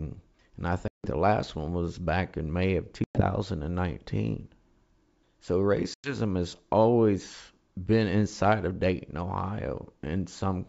and I think the last one was back in May of 2019. So racism has always been inside of Dayton, Ohio, in some